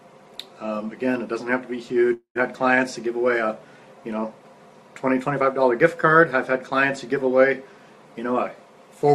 Um, again, it doesn't have to be huge. had clients to give away a, you know, $20, $25 gift card. I've had clients to give away, you know, a four-wheel